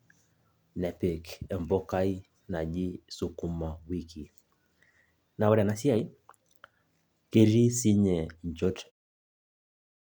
nepik empukai naji sukuma wiki. Na ore enasiai, ketii sinye inchot enkop ang'.